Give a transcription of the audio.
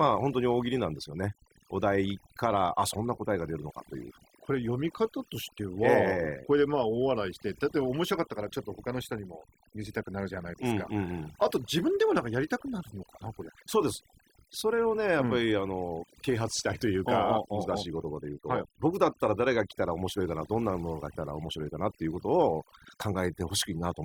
まあ本当に大喜利なんですよね。お題からあそんな答えが出るのかというこれ読み方としては、えー、これでまあ大笑いしてだって面白かったからちょっと他の人にも見せたくなるじゃないですか、うんうんうん、あと自分でもなんかやりたくなるのかなこれそうですそれをねやっぱり、うん、あの啓発したいというか難しい言葉で言うと、はい、僕だったら誰が来たら面白いかなどんなのが来たら面白いかなっていうことを考えてほしいなと